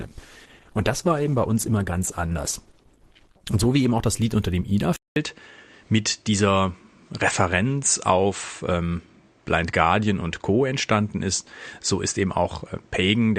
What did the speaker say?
Und das war eben bei uns immer ganz anders. Und so wie eben auch das Lied unter dem Ida fällt, mit dieser Referenz auf ähm, Blind Guardian und Co. entstanden ist, so ist eben auch äh, Pagan,